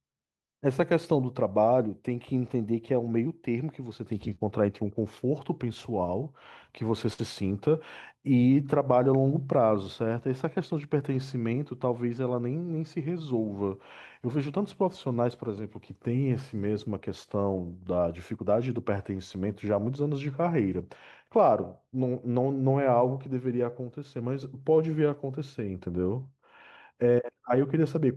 Essa questão do trabalho tem que entender que é um meio termo que você tem que encontrar entre um conforto pessoal que você se sinta e trabalho a longo prazo, certo? Essa questão de pertencimento talvez ela nem, nem se resolva. Eu vejo tantos profissionais, por exemplo, que têm esse mesma questão da dificuldade do pertencimento já há muitos anos de carreira. Claro, não, não, não é algo que deveria acontecer, mas pode vir a acontecer, entendeu? Aí eu queria saber,